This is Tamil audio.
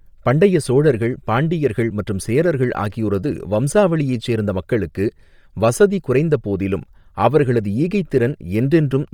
'பண்டைய சோழர்கள், பாண்டியர்கள் மற்றும் சேரர்கள் ஆகியோரது வம்சாவளியைச் சேர்ந்த மக்களுக்கு வசதி குறைந்த போதிலும் அவர்களது ஈகைத் திறன் என்றென்றும்